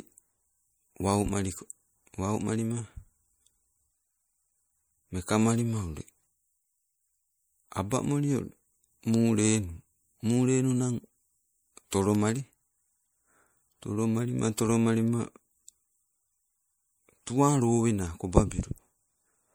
wau maliko, wau malima meka malima ule, abamolio mulenu mule nunang tolomali, tolomalima, tolomalima tuwa lowena kobabilu.